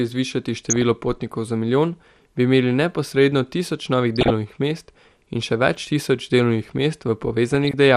zvišati število potnikov za milijon, bi imeli neposredno tisoč novih delovnih mest in še več tisoč delovnih mest v povezanih